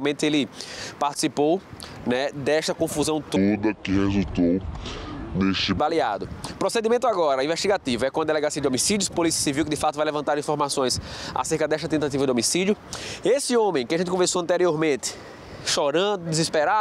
ele participou né, desta confusão toda que resultou neste baleado. Procedimento agora investigativo é com a Delegacia de Homicídios, Polícia Civil, que de fato vai levantar informações acerca desta tentativa de homicídio. Esse homem que a gente conversou anteriormente, chorando, desesperado,